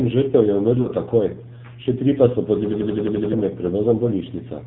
žrtev je umrlo takoj, še tri pa so podlegle med prevozom v bolnišnico.